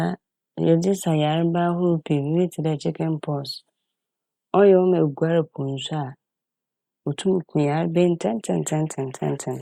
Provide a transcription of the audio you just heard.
saa- yɛde sa yarba ahorow pii bi tse dɛ " chicken pox". Ɔyɛ a wɔma eguar po nsu a otum ku yarba yi ntsɛntsɛm ntsɛntsɛm ntsɛntsɛm ntsɛntsɛm